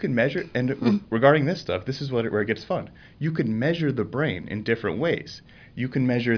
can measure, and mm-hmm. regarding this stuff, this is what, where it gets fun. You can measure the brain in different ways you can measure